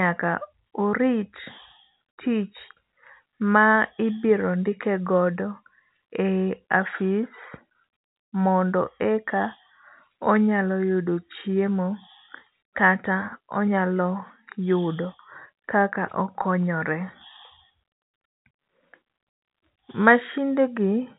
nyaka orit tich ma ibiro ndike godo e afis mondo eka onyalo yudo chiemo kata eka onyalo yudo kaka okonyore. Mashindegi